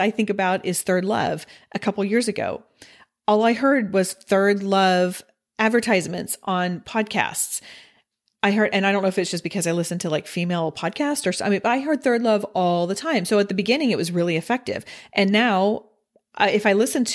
I think about is ThirdLove a couple years ago. All I heard was ThirdLove advertisements on podcasts. I heard, and I don't know if it's just because I listen to like female podcasts or I mean, I heard ThirdLove all the time. So at the beginning, it was really effective. And now, uh, if I listen